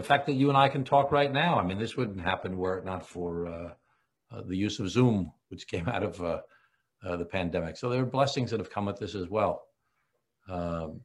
fact that you and I can talk right now, I mean, this wouldn't happen were it not for uh, uh, the use of Zoom, which came out of uh, uh, the pandemic. So there are blessings that have come with this as well. Um,